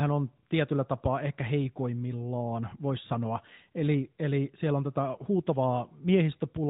on tietyllä tapaa ehkä heikoimmillaan, voisi sanoa. Eli, eli siellä on tätä huutavaa miehistöpulaa,